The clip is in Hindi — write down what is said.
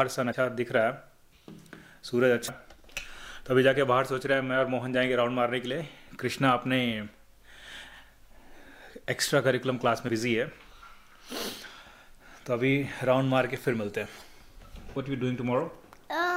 सन अच्छा दिख रहा है सूरज अच्छा तो अभी जाके बाहर सोच रहे हैं मैं और मोहन जाएंगे राउंड मारने के लिए कृष्णा अपने एक्स्ट्रा करिकुलम क्लास बिज़ी है तो अभी राउंड मार के फिर मिलते हैं what you doing tomorrow um